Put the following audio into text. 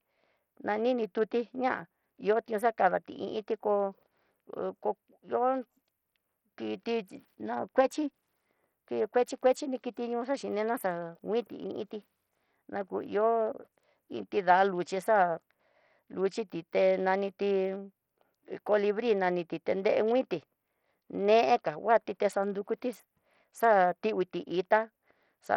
ñani ni tuti ña'á, ihóti xakadati i iti ko ko yon kiti na kuechí ki kueti kueti ni kiti ñoxa xhinena xa'a nguiti i iinti, nakuyo inti la luxhi xa'á luxhi ti té nani ti colibri naniti te tende nguité nekanguati texandukuti xa'á kinguiti itá